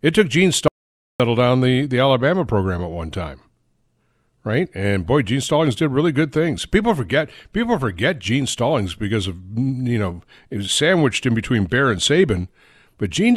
It took Gene Stallings settle down the, the Alabama program at one time, right? And boy, Gene Stallings did really good things. People forget people forget Gene Stallings because of you know it was sandwiched in between Bear and Saban, but Gene